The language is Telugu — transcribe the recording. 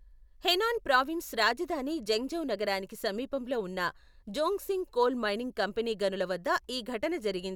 హెనాన్ ప్రావిన్స్ రాజధాని జెంగ్జౌ నగరానికి సమీపంలో ఉన్న జోంగ్సింగ్ కోల్ మైనింగ్ కంపెనీ గనుల వద్ద ఈ ఘటన జరిగింది.